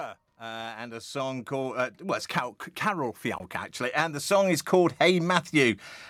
Uh, and a song called, uh, well, it's Karel Fialka actually, and the song is called Hey Matthew.